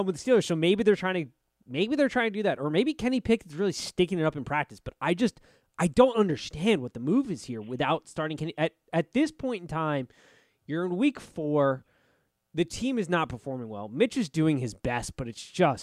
with the Steelers. So maybe they're trying to maybe they're trying to do that, or maybe Kenny Pickett's really sticking it up in practice. But I just I don't understand what the move is here without starting Kenny. At at this point in time, you're in week four. The team is not performing well. Mitch is doing his best, but it's just